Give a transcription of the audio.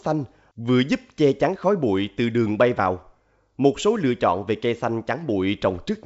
xanh, vừa giúp che chắn khói bụi từ đường bay vào. Một số lựa chọn về cây xanh chắn bụi trồng trước